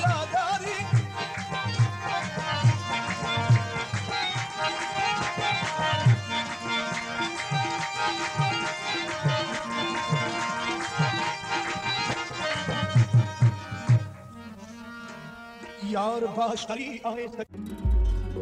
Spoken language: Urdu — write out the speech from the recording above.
یار باش باہی آئے